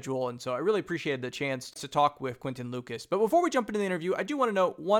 schedule, and so I really appreciated the chance to talk with Quinton Lucas. But before we jump into the interview, I do want to note one